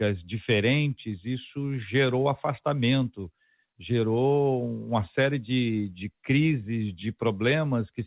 diferentes, isso gerou afastamento, gerou uma série de, de crises, de problemas que